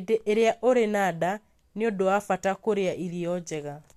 Hĩndĩ ĩrĩa ũrĩ na nda, nĩ ũndũ wa bata kũrĩa irio njega.